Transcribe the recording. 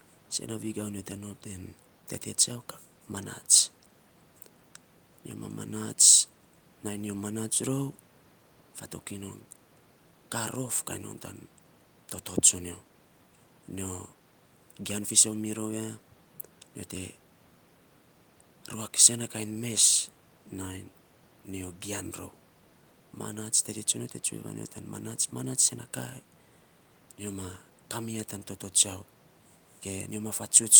Sen vegiau nyo te nom teu tete tsiau manats. Nyo ma manats, nainy nyo manats rou fatok iny non ka rof kainy non tan toto tsonyo nyo gian fisen mi rou ya, nyo te ruak sen na kainy mes nainy nyo gian rou. Manats tete tsonyo te tsue ma nyo, manats. Manats sen a ka nyo ka mi ya tan toto tsiauge nyo ma fatsuts